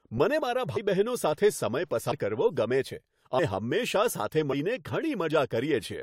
મને મારા ભાઈ બહેનો સાથે સમય પસાર કરવો ગમે છે. અમે હંમેશા સાથે મળીને ઘણી મજા કરીએ છીએ.